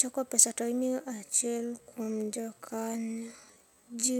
ichoko pesa to imiyo achiel kuom jokanyo, ji